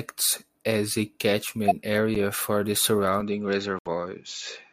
acts as a catchment area for the surrounding reservoirs.